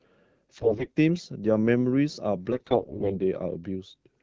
for victims their memories are blacked out when they are abused